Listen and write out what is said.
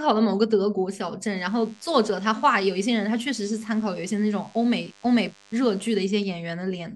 考了某个德国小镇，然后作者他画有一些人，他确实是参考有一些那种欧美欧美热剧的一些演员的脸